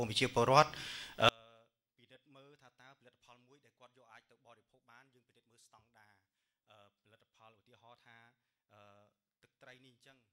ូនប្រជាពលរដ្ឋអឺពិនិត្យមើលថាតើផលិតផលមួយដែលគាត់យកអាចទៅបរិភោគបានយើងពិនិត្យមើលស្តង់ដារផលិតផលឧទាហរណ៍ថាទឹកត្រីនេះអញ្ចឹង